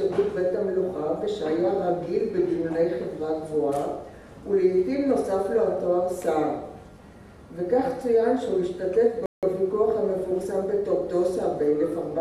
בית המלוכה ושהיה רגיל בגמלי חברה גבוהה, ולעיתים נוסף לו התואר שר. וכך צוין שהוא השתתף בוויכוח המפורסם בטורדוסה